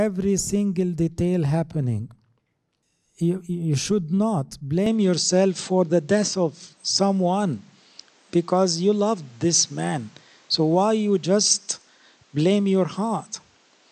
every single detail happening. You, you should not blame yourself for the death of someone because you loved this man. So why you just Blame your heart.